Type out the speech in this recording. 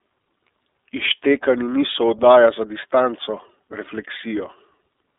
Izštekani niso oddaja za distanco, refleksijo.